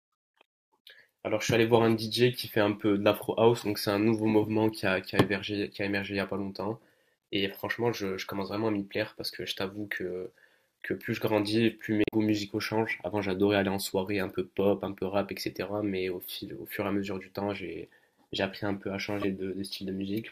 Alors, je suis allé voir un DJ qui fait un peu de l'afro house, donc c'est un nouveau mouvement qui a, qui a émergé, qui a émergé il n'y a pas longtemps. Et franchement, je, je commence vraiment à m'y plaire parce que je t'avoue que, que plus je grandis, plus mes goûts musicaux changent. Avant, j'adorais aller en soirée un peu pop, un peu rap, etc. Mais au fil, au fur et à mesure du temps, j'ai, j'ai appris un peu à changer de, de style de musique.